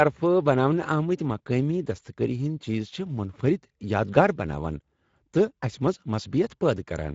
طرفہٕ بناونہٕ آمٕتۍ مقٲمی دستکٲری ہندۍ چیز چھِ منفرد یادگار بناوان تہٕ اسہِ منٛز مثبتیت پٲدٕ کران۔